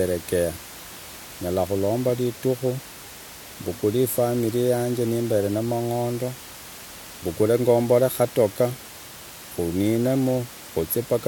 ngala kuromba ridiku mbukule ifamilia yanje nimbere nimbere na mangendo, mbugule ngombore katokaa kunine muu kuzii mpaka